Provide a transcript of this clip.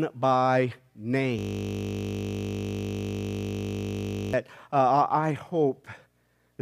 by name. that uh, I hope